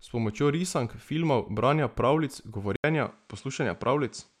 S pomočjo risank, filmov, branja pravljic, govorjenja, poslušanja pravljic?